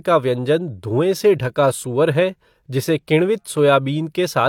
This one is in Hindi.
का व्यंजन धुएँ से ढका सूअर है जिसे किण्वित सोयाबीन के साथ